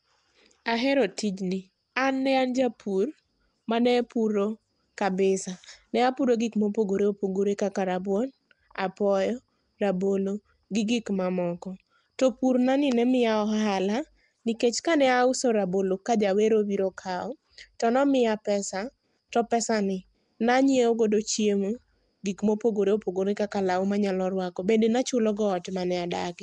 Ahero tijni, an nean japur mane puro kabisa. Ne apuro gik mopogore opogore kaka rabuon, apoyo, rabolo gi gik mamoko. To pur nani nemiya ohala nikech kane auso rabolo ka jawero biro kawo, to nomiya pesa. To pesa ni nanyiewo godo chiemo, gik mopogore opogore kaka lawu manyalo rwako. Bende nachulogo ot mane adake,